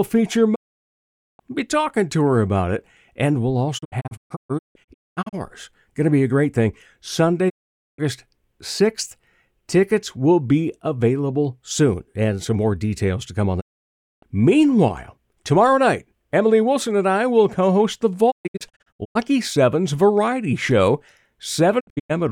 feature be talking to her about it, and we'll also have hers in ours. Going to be a great thing. Sunday, August 6th Tickets will be available soon, and some more details to come on Meanwhile, tomorrow night, Emily Wilson and I will co host the Vaudies Lucky Sevens Variety Show, 7 p.m. at